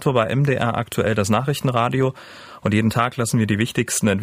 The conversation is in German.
bei MDR Aktuell, das Nachrichtenradio. Und jeden Tag lassen wir die wichtigsten